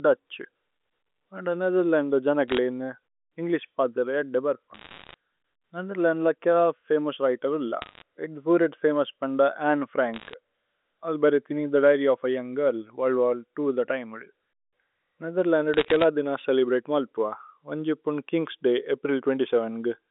Dutch. നദ നേഥേര്ലന്ദ ജനക്ലേഇനു, ഏന്ഗ്ലിശ് പഥേരേ ദേബര്പുന്। നേഥേര്ലന്ദ്ല കേല ഫമോഉസ് വ്രിതേര് ഉന്ല। ഏക്ദ പൂരേത് ഫമോഉസ് പേന്ദ അന്നേ ഫ്രന്ക്। അല്ബരിഥിനി the diary of a young girl, world war ഈ ഥ തിമുദു। നേഥേര്ലന്ദേദ്ദ കേല ദിന ചേലേബ്രതേ മല്പുഅ। ഉന്ജുപുന് കിന്ഗ്'സ് ദയ്, അപ്രില് ൨൭ഗു।